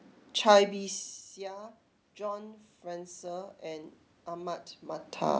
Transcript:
Cai Bixia John Fraser and Ahmad Mattar